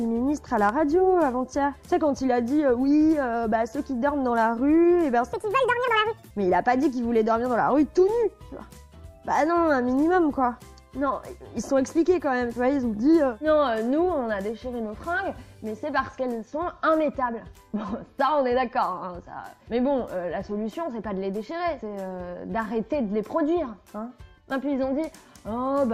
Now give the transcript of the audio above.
le ministre à la radio avant-hier. Tu sais, quand il a dit, euh, oui, bah, ceux qui dorment dans la rue, et eh ben, c'est qu'ils veulent dormir dans la rue. Mais il a pas dit qu'ils voulaient dormir dans la rue tout nu. Bah non, un minimum, quoi. Non, ils sont expliqués quand même, tu vois, ils ont dit euh, Non, euh, nous, on a déchiré nos fringues, mais c'est parce qu'elles sont immétables. Bon, ça, on est d'accord, hein, ça... Mais bon, euh, la solution, c'est pas de les déchirer, c'est d'arrêter de les produire, hein. Et puis ils ont dit Oh,